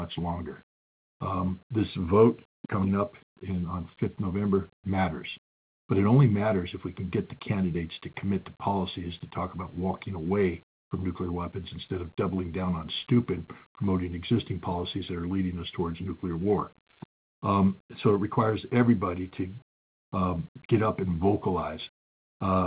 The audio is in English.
much longer. Um, this vote coming up in on 5th November matters, but it only matters if we can get the candidates to commit to policies to talk about walking away from nuclear weapons instead of doubling down on stupid promoting existing policies that are leading us towards nuclear war. Um, so it requires everybody to um, get up and vocalize. Uh,